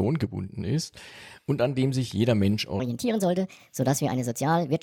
gebunden ist und an dem sich jeder Mensch orientieren sollte, sodass wir eine sozial,